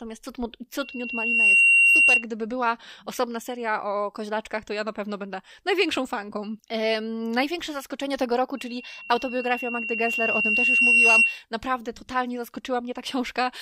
natomiast Cud, Cud Miód Malina jest super. Gdyby była osobna seria o koźlaczkach, to ja na pewno będę największą fanką drogą. największe zaskoczenie tego roku, czyli autobiografia Magdy Gessler, o tym też już mówiłam. Naprawdę totalnie zaskoczyła mnie ta książka.